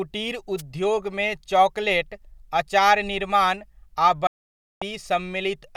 कुटिर उद्योगमे चॉकलेट, अचार निर्माण, आ सम्मिलित